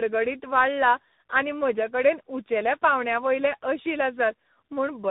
घडघडीत वाडला आनी म्हजे कडेन उंचेल्या पांवड्यावयले अशील आसात म्हूण